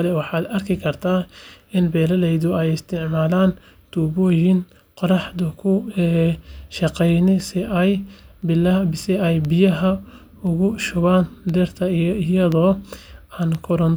kale waxaad arki kartaa in beeraleydu ay isticmaalaan tuubooyin qoraxda ku shaqeeya si ay biyaha ugu shubaan dhirta iyadoo aan koronto